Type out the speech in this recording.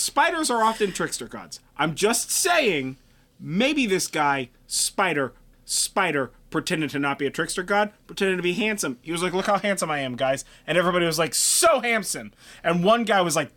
Spiders are often trickster gods. I'm just saying, maybe this guy spider pretended to not be a trickster god, pretended to be handsome. He was like, "Look how handsome I am, guys," and everybody was like, "So handsome!" And one guy was like,